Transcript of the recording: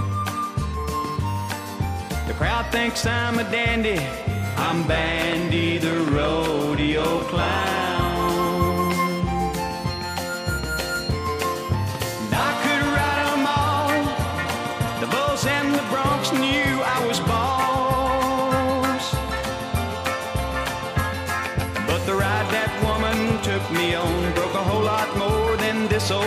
The crowd thinks I'm a dandy. I'm Bandy the rodeo clown. took me on broke a whole lot more than this old